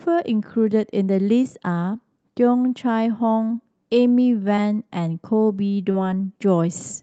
included in the list are Tung Chye Hong Amy Van and Koh Bee Tuan Joyce